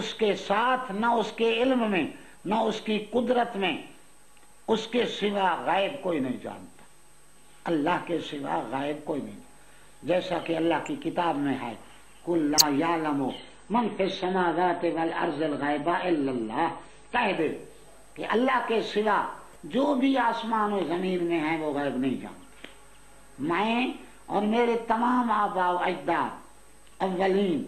उसके साथ न उसके इल्म में न उसकी कुदरत में उसके सिवा गायब कोई नहीं जानता अल्लाह के सिवा गायब कोई नहीं जैसा कि अल्लाह की किताब में है कुल्ला यालमो मन फिस समावात अर्जल गायबा अल्लाह तह दिल कि अल्लाह के सिवा जो भी आसमान और जमीन में है वो गैब नहीं जानते मैं और मेरे तमाम आबाव अजदाद अवलीन